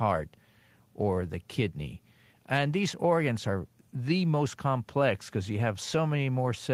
heart or the kidney. And these organs are the most complex because you have so many more